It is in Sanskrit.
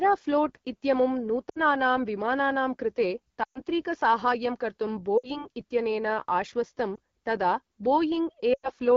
एराफ्लोट् इत्यमुं नूतनानां विमानानां कृते तान्त्रिकसाहाय्यं कर्तुम् बोयिङ् इत्यनेन आश्वस्तं तदा बोयिङ् एरॉफ्लोट्